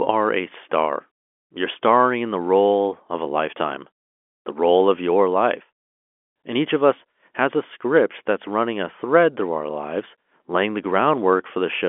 are a star. You're starring in the role of a lifetime, the role of your life. And each of us has a script that's running a thread through our lives, laying the groundwork for the show